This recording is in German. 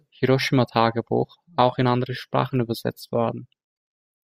"Hiroshima-Tagebuch" auch in andere Sprachen übersetzt worden.